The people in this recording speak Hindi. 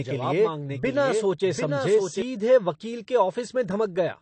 जवाब माँगने के लिए, बिना सोचे समझे सीधे वकील के ऑफ़िस में धमक गया!